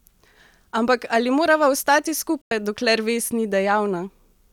Ampak ali morava ostati skupaj, dokler vez ni dejavna?